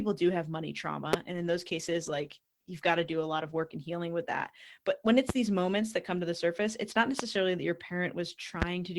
people do have money trauma and in those cases like you've got to do a lot of work and healing with that but when it's these moments that come to the surface it's not necessarily that your parent was trying to do